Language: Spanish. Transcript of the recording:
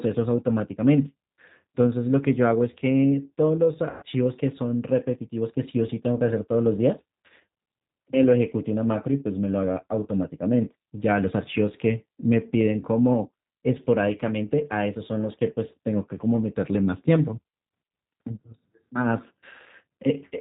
procesos automáticamente. Entonces lo que yo hago es que todos los archivos que son repetitivos, que sí o sí tengo que hacer todos los días, me lo ejecute una macro y pues me lo haga automáticamente. Ya los archivos que me piden como esporádicamente, a esos son los que pues tengo que como meterle más tiempo. Entonces, es más, eh, eh,